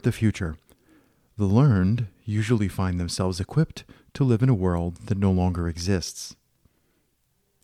the future. The learned usually find themselves equipped to live in a world that no longer exists.